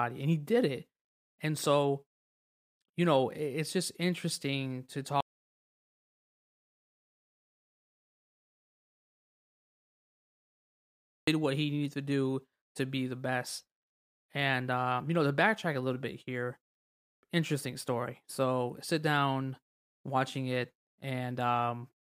and he did it and so you know, it's just interesting to talk did what he needed to do to be the best. And uh, you know, to backtrack a little bit here, interesting story. So sit down, watching it, and um,